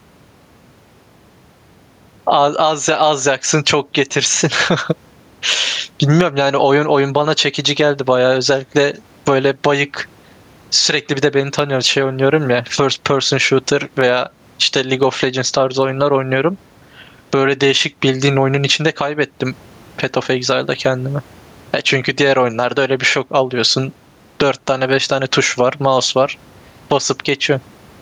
Az, az, az yaksın, çok getirsin. Bilmiyorum yani oyun oyun bana çekici geldi bayağı. Özellikle böyle bayık sürekli bir de beni tanıyor şey oynuyorum ya. First person shooter veya işte League of Legends tarzı oyunlar oynuyorum. Böyle değişik bildiğin oyunun içinde kaybettim Path of Exile'da kendimi. Ya çünkü diğer oyunlarda öyle bir şok alıyorsun. 4 tane 5 tane tuş var, mouse var. Basıp geçiyorsun.